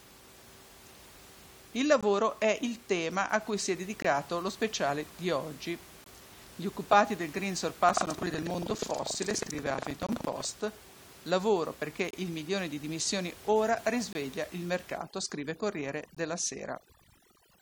Il lavoro è il tema a cui si è dedicato lo speciale di oggi, gli occupati del green sorpassano quelli del mondo fossile, scrive Huffington Post. Lavoro perché il milione di dimissioni ora risveglia il mercato, scrive Corriere della Sera.